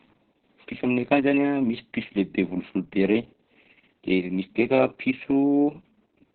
piso aminay akany zany a misy piso le be volovolo be regny, de misy ndraika piso